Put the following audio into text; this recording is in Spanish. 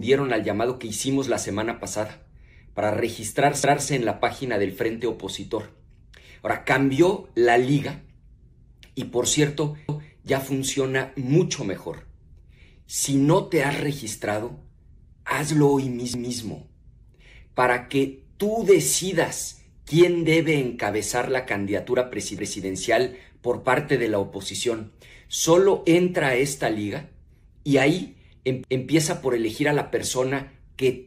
acudieron al llamado que hicimos la semana pasada para registrarse en la página del Frente Opositor. Ahora cambió la liga y por cierto ya funciona mucho mejor. Si no te has registrado, hazlo hoy mismo para que tú decidas quién debe encabezar la candidatura presidencial por parte de la oposición. Solo entra a esta liga y ahí empieza por elegir a la persona que